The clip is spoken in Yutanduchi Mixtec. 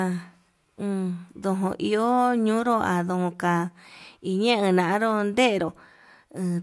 uun ndojo iho yonro ñaduu onka iñee anró perp